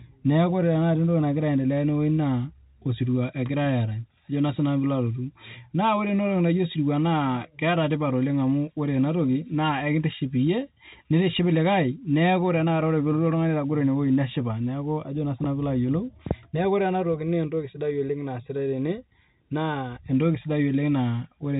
neeku ore entoki nagira aendelea tene naa osirirua egirai Arany naa ore ena toki naaji osirua naa ketaa tipat oleng amu ore ena toki naa ekintiship iyie nitiship likae neeku ore pee elotu oltung'ani ene etagoree neshipa neeku ore ena toki naa entoki sidai naasitae Tena naa ore